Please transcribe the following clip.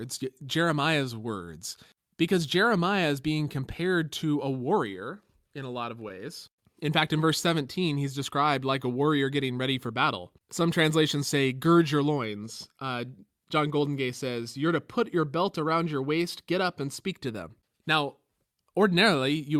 Jeremiah's words. Because Jeremiah is being compared to a warrior in a lot of ways. In fact, in verse 17, he's described like a warrior getting ready for battle. Some translations say, Gird your loins. Uh, John Goldingay says, You're to put your belt around your waist, get up and speak to them. Now, ordinarily, you